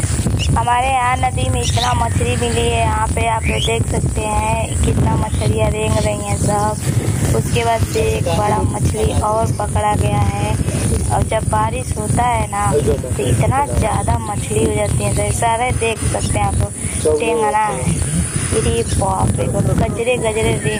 हमारे यहाँ नदी में इतना मछली मिली है यहाँ पे आप देख सकते हैं कितना मछलियाँ रेंग रही हैं सब उसके बाद से एक बड़ा मछली और पकड़ा गया है और जब बारिश होता है ना तो इतना ज़्यादा मछली हो जाती है तो सारे देख सकते हैं आप लोग टेंगना है अरे बाप रे मतलब गजरे गजरे रेंगा